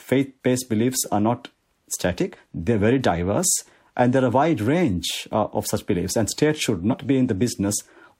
faith-based beliefs are not static; they're very diverse, and there are a wide range uh, of such beliefs. And state should not be in the business